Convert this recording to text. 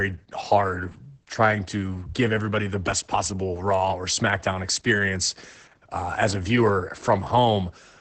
very hard, trying to give everybody the best possible Raw or SmackDown experience uh, as a viewer from home.